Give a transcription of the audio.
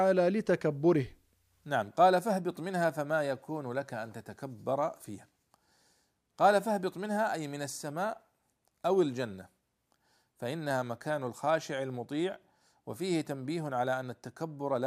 تعالى لتكبره نعم قال فاهبط منها فما يكون لك أن تتكبر فيها قال فاهبط منها أي من السماء أو الجنة فإنها مكان الخاشع المطيع وفيه تنبيه على أن التكبر لا